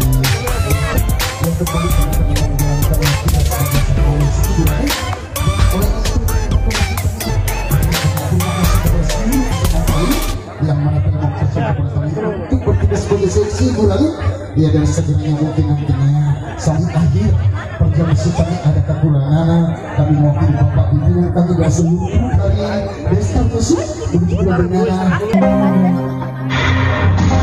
peserta yang mana telah mempersiapkan kepada itu untuk bertugas sebagai seksi lalu ya dan segera mungkin nantinya sampai di akhir perjalanan iya, kami ada kekurangan kami mohon bapak ibu kami tidak seluruh dari desa khusus untuk benar-benar